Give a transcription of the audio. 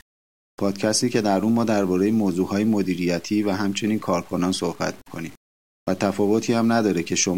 پادکستی که در اون ما درباره موضوعهای مدیریتی و همچنین کارکنان صحبت میکنیم و تفاوتی هم نداره که شما